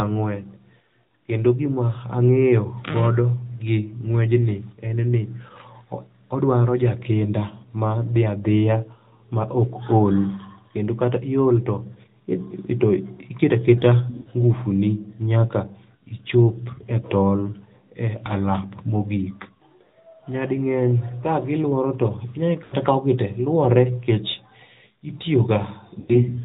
ang'wen. Kendo gima angéyo godo gi ng'wejni en ni odwaro jakinda ma dhi adhiya ma ok ol. Kendo kata iol to to iketaketa nguvu ni nyaka ichop e tol e [alap mogik. Nyadingény ka giluoro to inyalo kata kau gi te. Luore, nikech itiyoga